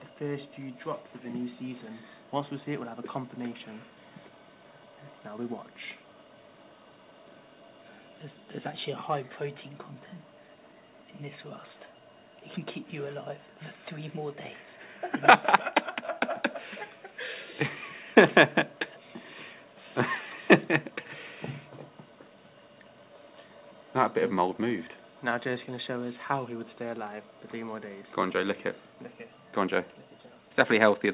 the first few drops of the new season. Once we see it, we'll have a confirmation. Now we watch there's, there's actually a high protein content in this rust. It can keep you alive for three more days. that bit of mould moved. Now Joe's going to show us how he would stay alive for three more days. Go on, Joe, lick it. Lick it. Go on, Joe. It, Joe. It's definitely healthier